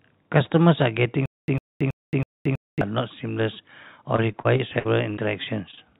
customers are getting not seamless or require several interactions